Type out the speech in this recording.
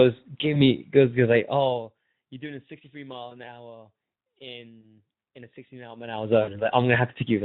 give me goes goes like, oh, you're doing a 63 mile an hour in in a 16 mile an hour zone. I'm gonna have to take you for